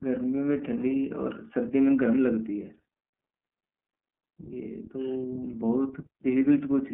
गर्मी में ठंडी और सर्दी में गर्म लगती है ये तो बहुत डिफिकल्ट पूछ